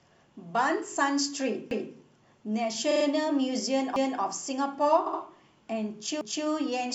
Ban San Street National Museum of Singapore and Chu Yen